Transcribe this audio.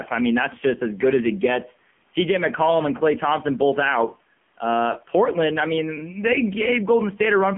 I mean, that's just as good as it gets. CJ McCollum and Klay Thompson both out. Uh, Portland, I mean, they gave Golden State a run